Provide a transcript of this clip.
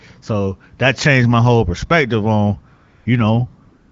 So that changed my whole perspective on, you know, a